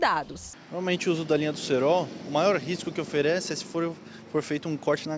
cuidados. Normalmente o uso da linha do cerol, o maior risco que oferece é se for, for feito um corte na